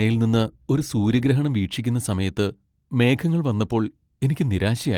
നിന്ന് ഒരു സൂര്യഗ്രഹണം വീക്ഷിക്കുന്ന സമയത്ത് മേഘങ്ങൾ വന്നപ്പോൾ എനിക്ക് നിരാശയായി.